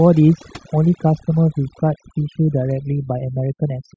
this only customers with cards issued directly by American Express